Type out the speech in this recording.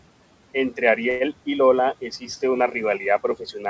Entre Ariel y Lola existe una rivalidad profesional